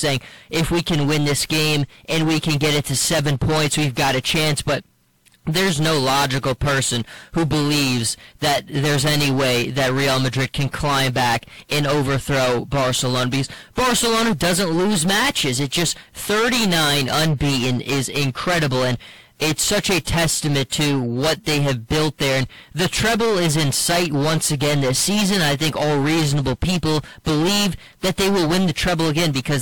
saying if we can win this game and we can get it to seven points, we've got a chance. But there's no logical person who believes that there's any way that Real Madrid can climb back and overthrow Barcelona because Barcelona doesn't lose matches. It just 39 unbeaten is incredible. And it's such a testament to what they have built there. And the treble is in sight once again this season. I think all reasonable people believe that they will win the treble again because